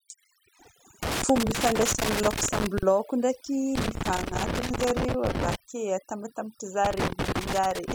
Fomba ifandraisan'ny laoko samby laoko ndraiky, mifagnatona zareo avake atambatambatry zare vodin-jare